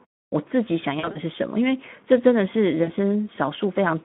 我自己想要的是什么，因为这真的是人生少数非常